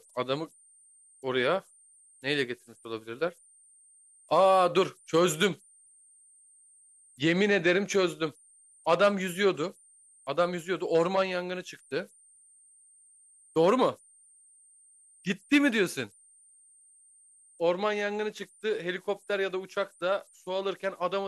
adamı oraya neyle getirmiş olabilirler? Aa dur çözdüm. Yemin ederim çözdüm. Adam yüzüyordu. Adam yüzüyordu. Orman yangını çıktı. Doğru mu? Gitti mi diyorsun? Orman yangını çıktı. Helikopter ya da uçak da su alırken adamı